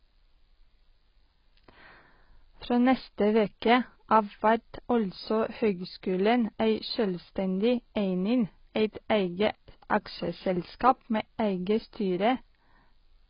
Frå neste veke av vert altså høgskulen ei sjølvstendig eining , eit eige aksjeselskap med eige styre.